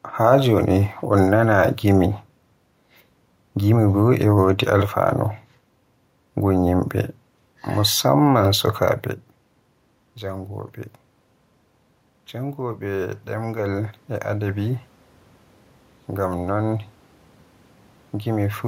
Haa joni un naana gimi, gimi bo e wodi alfaanu gun yimbe musamman sukaabe janngowobe, jangowobe demgal e adabi. Ngam non gimi